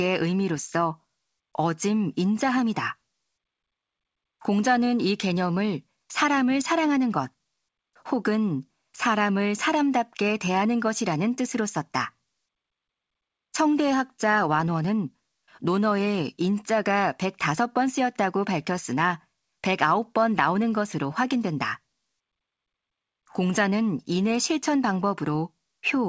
의미로서 어짐 인자함이다. 공자는 이 개념을 사람을 사랑하는 것 혹은 사람을 사람답게 대하는 것이라는 뜻으로 썼다. 청대학자 완원은 논어에 인자가 105번 쓰였다고 밝혔으나 109번 나오는 것으로 확인된다. 공자는 인의 실천 방법으로 효,